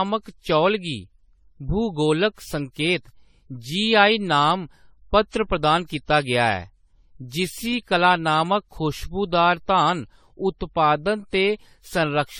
चौल गी भूगोलक संकेत जी. आई. नामपत्र प्रदान कीता गेआ ऐ जिस्सी कलानामक खुशबूदार धान उत्पादन ते संरक्षण